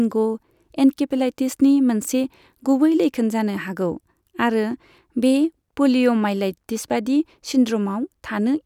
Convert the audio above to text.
एनकेफलाइटिसनि मोनसे गुबै लैखोन जानो हागौ, आरो बे प'लिय'माइलाइटिसबादि सिन्ड्र'मआव थानो